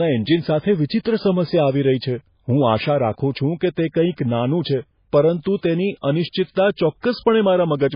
Engine સાથે વિચિત્ર સમસ્યા આવી રહી છે. હું આશા રાખું છું કે તે કંઈક નાનું છે, પરંતુ તેની અનિશ્ચિતતા ચોક્કસપણે મારા મગજમાં